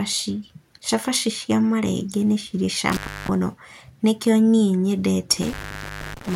cabaci. Cabaci cia marenge nĩcirĩ cama mũno, nĩkio niĩ nyendete